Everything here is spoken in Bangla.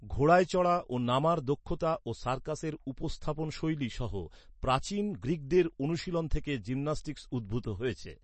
ঘোড়ায় চড়া ও নামার দক্ষতা ও সার্কাসের উপস্থাপনশৈলী সহ প্রাচীন গ্রিকদের অনুশীলন থেকে জিমন্যাস্টিক্স উদ্ভূত হয়েছে।